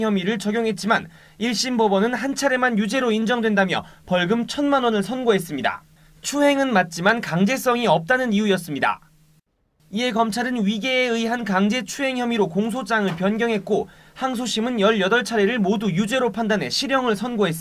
혐의를 적용했지만 1심 법원은 한 차례만 유죄로 인정된다며 벌금 1 천만 원을 선고했습니다. 추행은 맞지만 강제성이 없다는 이유였습니다. 이에 검찰은 위계에 의한 강제추행 혐의로 공소장을 변경했고 항소심은 18차례를 모두 유죄로 판단해 실형을 선고했습니다.